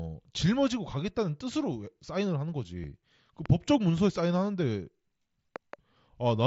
짊어지고 가겠다는 뜻으로 사인을 하는 거지. 그 법적 문서에 사인하는데 아